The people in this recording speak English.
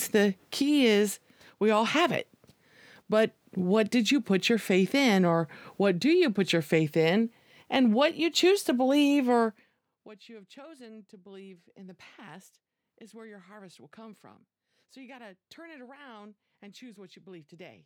the key is we all have it. But what did you put your faith in, or what do you put your faith in, and what you choose to believe, or what you have chosen to believe in the past, is where your harvest will come from. So you got to turn it around and choose what you believe today.